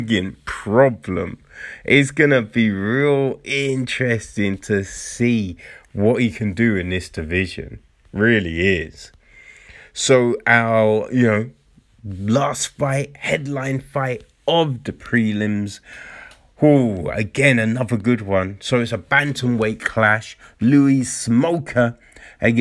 problem. It's gonna be real interesting to see what he can do in this division. Really is. So our, you know, last fight, headline fight of the prelims. Oh, again another good one. So it's a bantamweight clash. Louis Smolka against